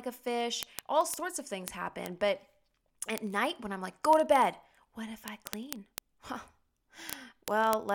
a fish, all all sorts of things happen. But at night, when I'm like, go to bed, what if I clean? Huh. well,